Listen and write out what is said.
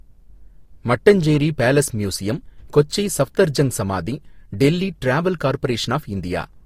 Mattancherry palace museum, Kochi Safdar Jung samadhi, Delhi travel corporation of India